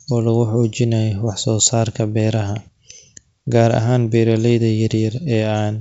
oo lagu xoojinayo wax-soo-saarka beeraha, gaar ahaan beeraleyda yaryar ee aan